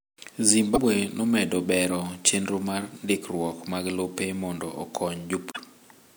Zimbabwe nomedo bero chenro mar ndikruok mag lope mondo okony jopur